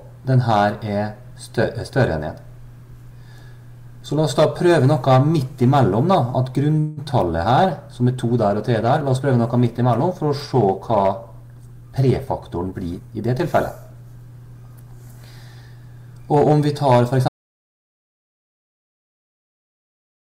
denne er større enn 1. Så la oss da prøve noe midt imellom, da. At grunntallet her, som er 2 der og 3 der, la oss prøve noe midt imellom for å se hva prefaktoren blir i det tilfellet. Og om vi tar for eksempel